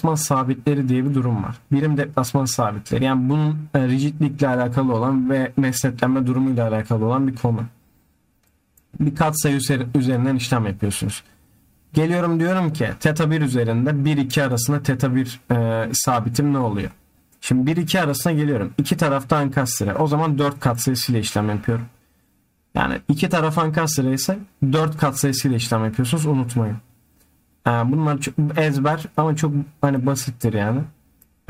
sabitleri diye bir durum var. Birim deplasman sabitleri yani bunun e, rigidlikle alakalı olan ve mesnetlenme durumuyla alakalı olan bir konu. Bir katsayı üzerinden işlem yapıyorsunuz. Geliyorum diyorum ki teta 1 üzerinde 1-2 arasında teta 1 e, sabitim ne oluyor? Şimdi 1-2 arasına geliyorum. İki tarafta ankastre. O zaman 4 katsayısıyla işlem yapıyorum. Yani iki taraf ankastre ise 4 katsayısıyla işlem yapıyorsunuz unutmayın. Bunlar çok ezber ama çok hani basittir yani.